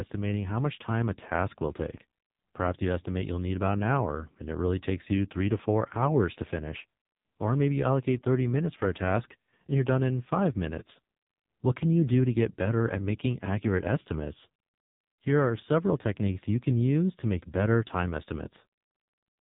estimating how much time a task will take. Perhaps you estimate you'll need about an hour, and it really takes you three to four hours to finish. Or maybe you allocate 30 minutes for a task, and you're done in five minutes. What can you do to get better at making accurate estimates? Here are several techniques you can use to make better time estimates.